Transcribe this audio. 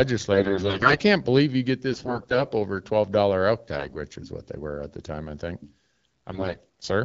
legislators like, I can't believe you get this worked up over $12 elk tag, which is what they were at the time, I think. I'm like, sir,